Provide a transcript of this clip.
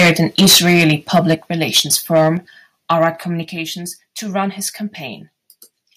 an Israeli public relations firm, Arad Communications, to run his campaign.